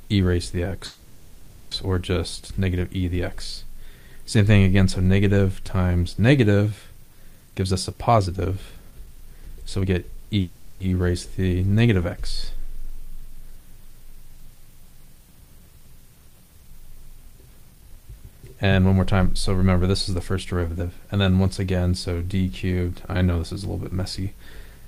e raised to the x or just negative e to the x. Same thing again, so negative times negative gives us a positive, so we get e raised to the negative x. And one more time, so remember this is the first derivative. And then once again, so d cubed, I know this is a little bit messy,